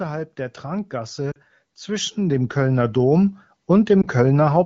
unterhalb der Trankgasse zwischen dem Kölner Dom und dem Kölner